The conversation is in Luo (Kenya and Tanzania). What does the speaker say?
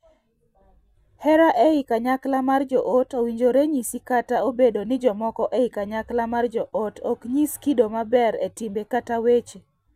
Hera ei kanyakla mar joot owinjore nyisi kata obedo ni jomoko ei kanyakla mar joot ok nyis kido maber e timbe kata weche.